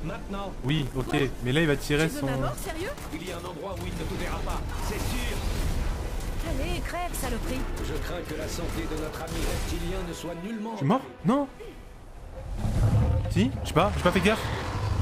maintenant. Oui, ok, mais là il va tirer tu son. Mort, sérieux il y a un endroit où il ne te verra pas, c'est sûr. Allez, crève, saloperie. Je crains que la santé de notre ami reptilien ne soit nullement. Je suis mort Non Si Je sais pas, j'ai pas fait gaffe.